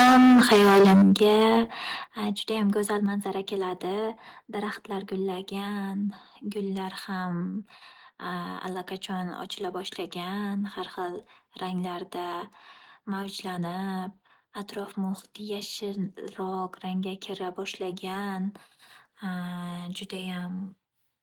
hayolimga judayam go’zal manzara keladi. Daraxtlar gullagan, gullar ham allaqachon ochila boshlagan har hil ranglarda mavjlanib atrof muhir yashilroq ranga kira boshlagan judayam